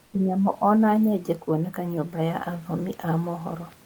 Tũnyamũ ona nyenje kũoneka nyũmba ya athomi a mohoro.